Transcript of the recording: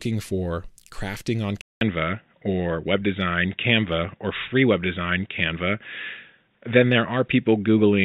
looking for crafting on Canva or web design Canva or free web design Canva than there are people Googling